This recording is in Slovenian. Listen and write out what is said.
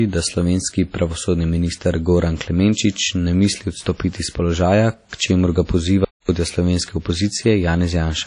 da slovenski pravosodni minister Goran Klemenčič ne misli odstopiti s položaja, k čemur ga poziva vodja slovenske opozicije Janez Janša.